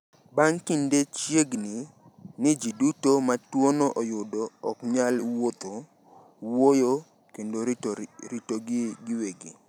Bang’ kinde, chiegni ni ji duto ma tuono oyudo ok nyal wuotho, wuoyo, kendo ritogi giwegi.